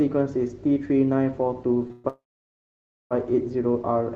sequence is T Three nine four two five eight zero R